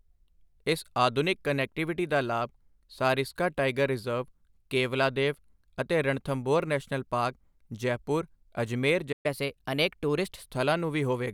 ਇਸ ਆਧੁਨਿਕ ਕਨੈਕਟੀਵਿਟੀ ਦਾ ਲਾਭ ਸਰਿਸਕਾ ਟਾਈਗਰ ਰਿਜ਼ਰਵ, ਕੇਵਲਾਦੇਵ ਅਤੇ ਰਣਥੰਭੌਰ ਨੈਸ਼ਨਲ ਪਾਰਕ, ਜੈਪੁਰ, ਅਜਮੇਰ, ਜੈਸੇ ਅਨੇਕ ਟੂਰਿਸਟ ਸਥਲਾਂ ਨੂੰ ਵੀ ਹੋਵੇਗਾ।